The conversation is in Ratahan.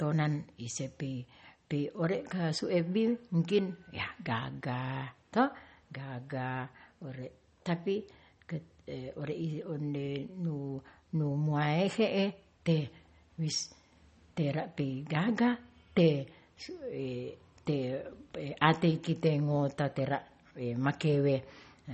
katatonan isepi pi ore' ka su fb mungkin ya' gagah toh gagah ore' tapi ore izi onde nu, nu muaheke te wis tera' pe gagah te' atei kite ngota tera' makewe